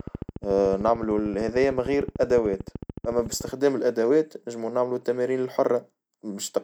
والا نعملو هذايا من غير أدوات، أما باستخدام الأدوات نجموا نعملو التمارين الحرة باش